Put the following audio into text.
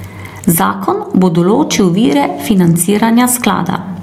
Zakon bo določil vire financiranja sklada.